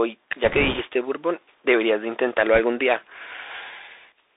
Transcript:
y ya que dijiste bourbon, deberías de intentarlo algún día.